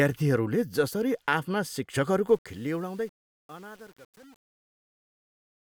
विद्यार्थीहरूले जसरी आफ्ना शिक्षकहरूको खिल्ली उडाउँदै अनादर गर्छन् नि त्यो त सरासर